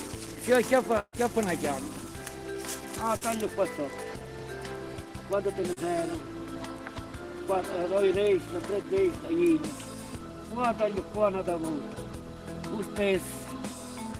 Cioè, chiappa, chiappa una chiamma. Ah, taglio qua sotto. Quando te ne sei roi destra, tre destra, igno. Guarda-lhe pona da multa. Os testes